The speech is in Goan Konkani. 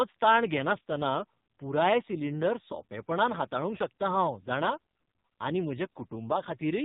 ताण घेनासतना पुराय सिलिंडर सोंपेपणान हाताळूंक शकतां हांव, जाणा? आनी म्हज्या कुटुंबाखातीरय